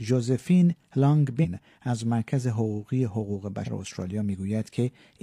جوزفین لانگ بین از مرکز حقوقی حقوق بشر استرالیا میگوید که